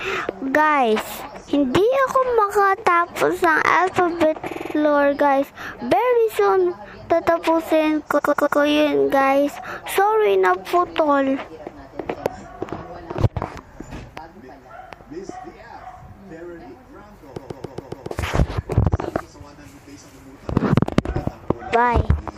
guys, hindi ako makatapos ng alphabet lore guys. Very soon tatapusin ko yun guys. Sorry na po tol. Bye.